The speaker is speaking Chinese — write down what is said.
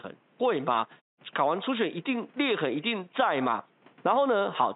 痕？会吗？搞完初选一定裂痕一定在嘛？然后呢？好，